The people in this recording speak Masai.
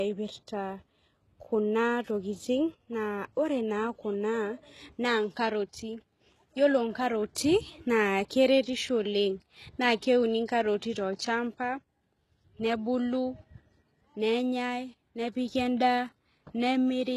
naipirta, Kuna tokitin, naa ore naa Kuna naa nkaroti, iyiolo nkaroti naa keretisho oleng, naa keuni nkaroti, tolchampa, nebulu nenyae, nepiki edaa, nemiri,